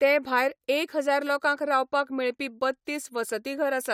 ते भायर एक हजार लोकांक रावपाक मेळपी बत्तीस वसतीघर आसात.